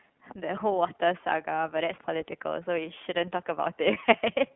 the whole water saga but that's political so we shouldn't talk about it right